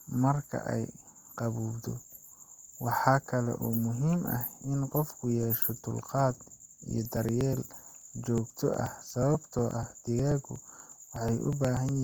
marka ay qabowdo. Waxa kale oo muhiim ah in qofku yeesho dulqaad iyo daryeel joogto ah, sababtoo ah digaaggu waxay u baahan